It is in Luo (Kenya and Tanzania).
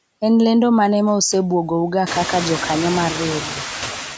en lendo mane ma osebuogo u ga kaka jokanyo mar riwruok ?